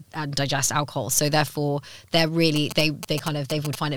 and digest alcohol. So therefore, they're really they they kind of they would find it